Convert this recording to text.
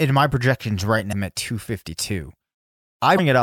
in my projections right him at 252. I bring it